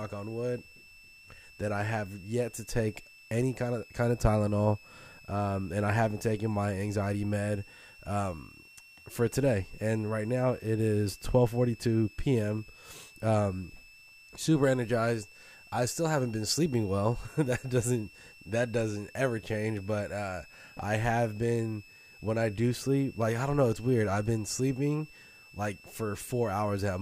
on wood that I have yet to take any kind of kind of Tylenol, um, and I haven't taken my anxiety med um, for today. And right now it is 12:42 p.m. Um, super energized. I still haven't been sleeping well. that doesn't that doesn't ever change. But uh, I have been when I do sleep, like I don't know, it's weird. I've been sleeping like for four hours at